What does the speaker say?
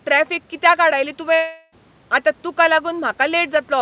Traffic कित्याक आडायली तुवें? आतां तुका लागून म्हाका लेट जातलो